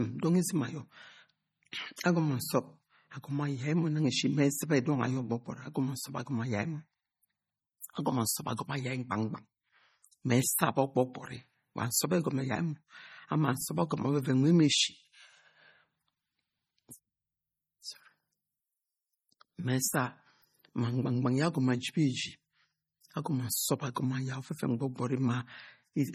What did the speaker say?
izim, dong izim ayo agomo nsob agomo ayai mo nang eshi ma eziba edong ayo gbogbori agomo nsob agomo ayai mo, agomo nsob agomo ayai ngbangbang, ma esa abo gbogbori wa nsob egumo eyia mo, ama snob agomo oveven nwe eme eshi, ma esa, ma ngbangbang ye agomo aji beji agomo nsob agomo ayai oveven gbogbori ma